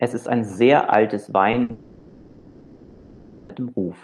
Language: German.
Es ist ein sehr altes Weinbaugebiet Ruf.